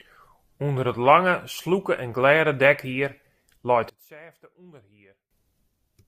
Under it lange, slûke en glêde dekhier leit it sêfte ûnderhier.